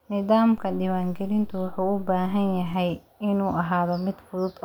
Nidaamka diiwaangelintu wuxuu u baahan yahay inuu ahaado mid fudud